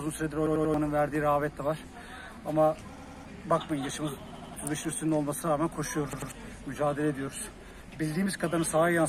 uzun süredir oynamamanın verdiği rağbet de var. Ama bakmayın yaşımız 35 üstünde olmasına rağmen koşuyoruz, mücadele ediyoruz. Bildiğimiz kadarını sahaya